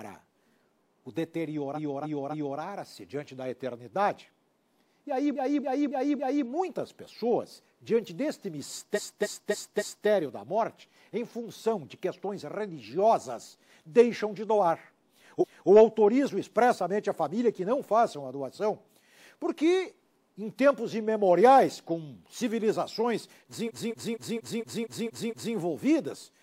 para o deteriorar-se diante da eternidade. E aí, muitas pessoas, diante deste mistério da morte, em função de questões religiosas, deixam de doar. Ou autorizam expressamente a família que não façam a doação, porque em tempos imemoriais, com civilizações desenvolvidas,